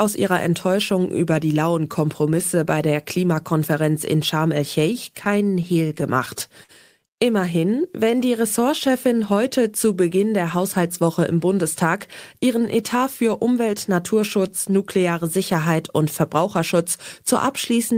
aus ihrer Enttäuschung über die lauen Kompromisse bei der Klimakonferenz in Sharm el-Sheikh keinen Hehl gemacht. Immerhin, wenn die Ressortchefin heute zu Beginn der Haushaltswoche im Bundestag ihren Etat für Umwelt, Naturschutz, nukleare Sicherheit und Verbraucherschutz zur abschließenden